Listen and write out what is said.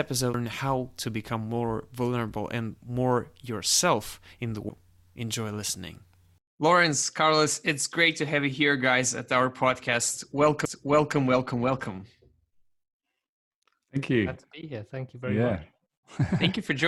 episode, learn how to become more vulnerable and more yourself in the Enjoy listening. Lawrence, Carlos, it's great to have you here, guys, at our podcast. Welcome, welcome, welcome. Thank you. Glad to be here. Thank you very yeah. much. Thank you for